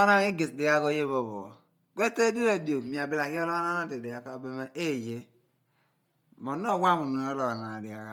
orool oghi kueteeny diniin adio ku mi raki ologhbo naan odi dighaagh kua beem mo eiyeh mo no owamuun ologhonaan adighaagh